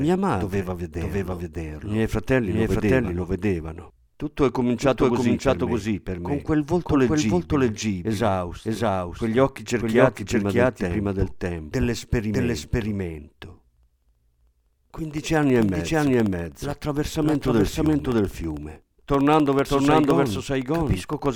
mia madre doveva vederlo. I miei fratelli lo vedevano. Tutto è cominciato così per me, con quel volto leggibile, esausto, quegli occhi cerchiati prima del tempo, dell'esperimento. 15 anni e mezzo, l'attraversamento del fiume. Tornando verso Saigon, capisco cosa